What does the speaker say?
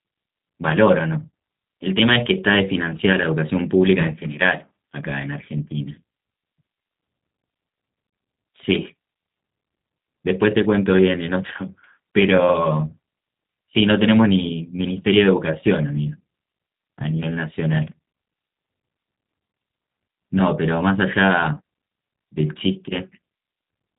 valoro, ¿no? El tema es que está desfinanciada la educación pública en general, acá en Argentina. Sí, después te cuento bien en otro, pero sí, no tenemos ni Ministerio de Educación, amigo, a nivel nacional. No, pero más allá del chiste,